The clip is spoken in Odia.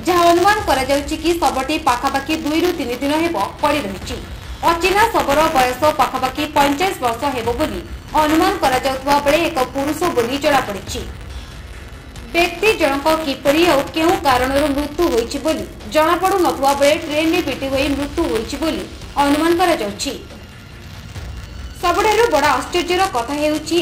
ଯାହା ଅନୁମାନ କରାଯାଉଛି କି ଶବଟି ପାଖାପାଖି ଦୁଇରୁ ତିନି ଦିନ ହେବ ପଡ଼ି ରହିଛି ଅଚିହ୍ନା ଶବର ବୟସ ପାଖାପାଖି ପଇଁଚାଳିଶ ବର୍ଷ ହେବ ବୋଲି ଅନୁମାନ କରାଯାଉଥିବା ବେଳେ ଏକ ପୁରୁଷ ବୋଲି ଜଣାପଡ଼ିଛି ବ୍ୟକ୍ତି ଜଣକ କିପରି ଆଉ କେଉଁ କାରଣରୁ ମୃତ୍ୟୁ ହୋଇଛି ବୋଲି ଜଣାପଡ଼ୁନଥିବା ବେଳେ ଟ୍ରେନ୍ରେ ପିଟି ହୋଇ ମୃତ୍ୟୁ ହୋଇଛି ବୋଲି ଅନୁମାନ କରାଯାଉଛି ସବୁଠାରୁ ବଡ଼ ଆଶ୍ଚର୍ଯ୍ୟର କଥା ହେଉଛି